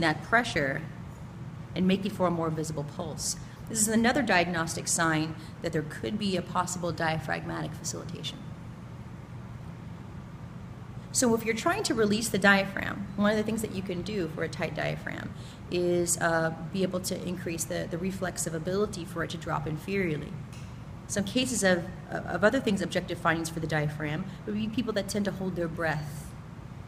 that pressure and making for a more visible pulse. This is another diagnostic sign that there could be a possible diaphragmatic facilitation. So if you're trying to release the diaphragm, one of the things that you can do for a tight diaphragm is uh, be able to increase the, the reflexive ability for it to drop inferiorly. Some cases of, uh, of other things, objective findings for the diaphragm, would be people that tend to hold their breath,